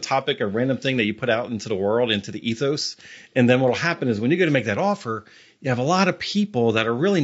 topic or random thing that you put out into the world, into the ethos. And then what'll happen is when you go to make that offer, you have a lot of people that are really